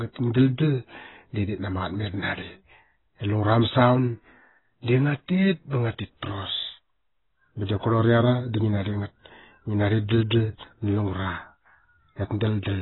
da ngia daldalka da diip ama qaqet mai rara narli lungura ma saun. Diip nga tit ba nga tit paras ba diip kurlut iara de dup ngia narli